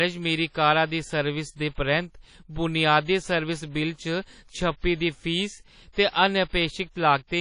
मेरी कारा दी सर्विस दे परैंत्त बुनियादी सर्विस बिल्ल च छप्पी दी फीस ते अनअपेक्षत लागतें